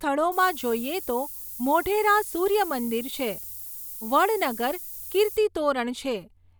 સ્થળોમાં જોઈએ તો મોઢેરા સૂર્ય મંદિર છે, વડનગર કીર્તિતોરણ છે,